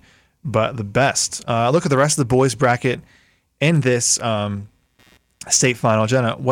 but the best. Uh, look at the rest of the boys bracket in this um, state final, Jenna, what's